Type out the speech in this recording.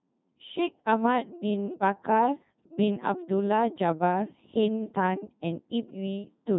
Shaikh Ahmad Bin Bakar Bin Abdullah Jabbar Henn Tan and Ip Yiu Tung